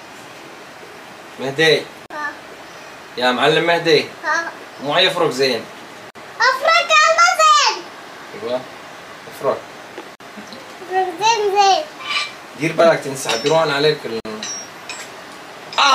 مهدي يا معلم مهدي مو اي فرق زين افرق الله زين ايوه افرق افرق زين زين دير بالك تنسحب يروحون عليك كلهم